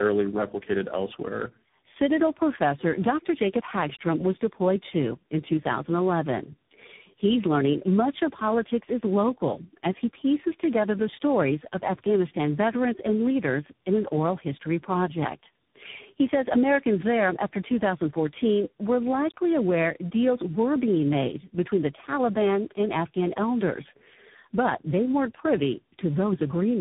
replicated elsewhere. Citadel professor Dr. Jacob Hagstrom was deployed too in 2011. He's learning much of politics is local as he pieces together the stories of Afghanistan veterans and leaders in an oral history project. He says Americans there after 2014 were likely aware deals were being made between the Taliban and Afghan elders, but they weren't privy to those agreements.